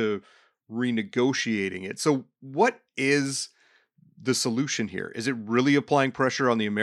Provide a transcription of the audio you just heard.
to renegotiating it. So what is the solution here? Is it really applying pressure on the